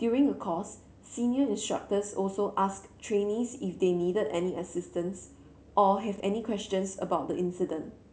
during a course senior instructors also asked trainees if they needed any assistance or have any questions about the incident